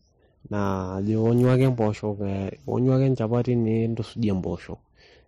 naa ionyu ake mpoosho ionyu ake enchapati nintusujie mpoosho.